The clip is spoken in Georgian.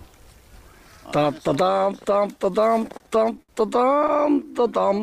Tam-ta-dam, tam-ta-dam, tam-ta-dam, ta-dam.